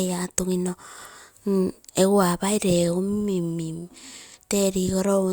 atugino egu apai lee egu lem minmin tee rigoro un